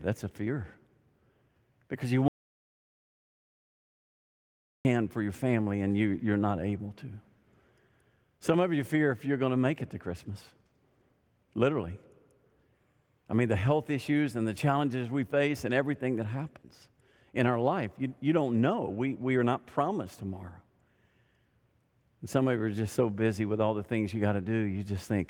that's a fear. Because you want can for your family, and you, you're not able to. Some of you fear if you're going to make it to Christmas, literally. I mean, the health issues and the challenges we face and everything that happens in our life, you, you don't know. We, we are not promised tomorrow. And some of you are just so busy with all the things you got to do, you just think,